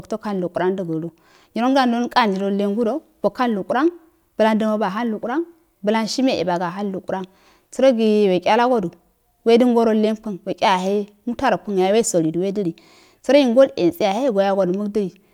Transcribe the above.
goətog hang lukuran dogolu nyrougda nəlnkani rollengudo bog hang lukuran lukuran blelanshimel bogo a hang lukuran sərosi we tchalaso du wedəngoroll enkun wetchanyahe mularronkun yahe we solido wedili sarogi ngol etseyahe goyagodo mudili